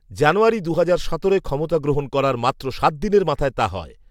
জানুয়ারি দুহজার সতেরোয় ক্ষমতা গ্রহণ করার মাত্র সাতদিনের মাথায় তা হয়